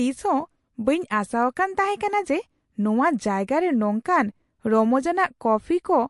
ᱛᱤᱥ ᱦᱚᱸ ᱵᱟᱹᱧ ᱟᱥᱟᱣᱟᱠᱟᱱ ᱛᱟᱦᱮᱠᱟᱱᱟ ᱡᱮ ᱱᱚᱣᱟ ᱡᱟᱭᱜᱟ ᱨᱮ ᱱᱚᱝᱠᱟᱱ ᱨᱚᱢᱚᱡᱟᱱᱟᱜ ᱠᱚᱯᱷᱤ ᱠᱩ